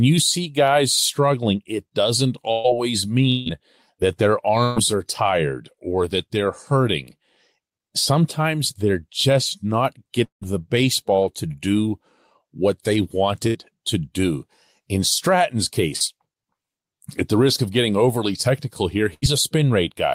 you see guys struggling, it doesn't always mean that their arms are tired or that they're hurting. Sometimes they're just not getting the baseball to do what they want it to do. In Stratton's case, at the risk of getting overly technical here, he's a spin rate guy.